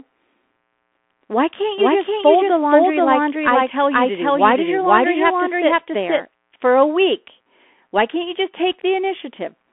Why can't you just fold the laundry like I tell you to do? Why does your laundry have to sit there for a week? Why can't you just take the initiative?